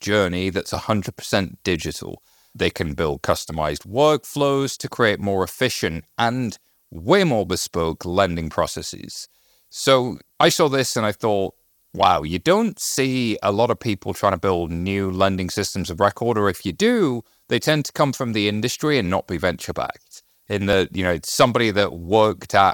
journey that's 100% digital. They can build customized workflows to create more efficient and way more bespoke lending processes. So, I saw this and I thought, wow, you don't see a lot of people trying to build new lending systems of record, or if you do, they tend to come from the industry and not be venture backed. In the, you know, somebody that worked at